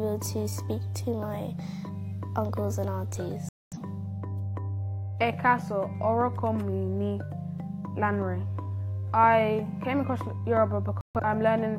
able to speak to my uncles and aunties. Ẹ káàsán, orúkọ mi ni Lanry. I came across Yoruba because I'm learning